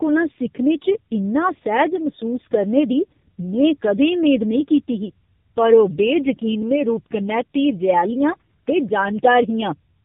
कोला सिक्खने च इन्ना सैह्ज मसूस करने दी में कदें मेद नेईं कीती ही, पर ओह् बेजकीनमें रूप कन्नै धीरजै आह्लियां ते जानकार हियां।